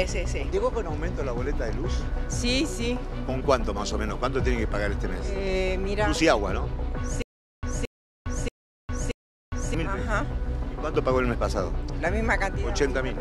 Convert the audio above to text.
sí, sí. ¿Llegó con aumento la boleta de luz? Sí, sí. ¿Con cuánto más o menos? ¿Cuánto tiene que pagar este mes? Eh, mira. Luz y agua, ¿no? mil pesos. Ajá. ¿Y cuánto pagó el mes pasado? La misma cantidad. 80 mil.